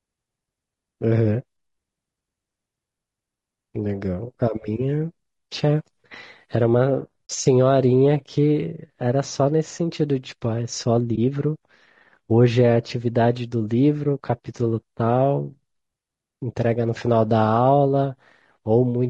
Legal. A minha, tchá, era uma senhorinha que era só nesse sentido, tipo, ah, é só livro. Hoje é a atividade do livro, capítulo tal, entrega no final da aula, ou muito